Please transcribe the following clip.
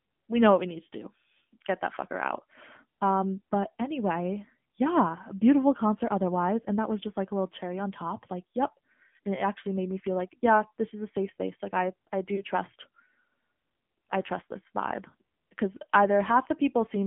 we know what we need to do. Get that fucker out. Um, but anyway, yeah, beautiful concert otherwise. And that was just like a little cherry on top. Like, yep. And it actually made me feel like, yeah, this is a safe space. Like I I do trust I trust this vibe. Because either half the people seemed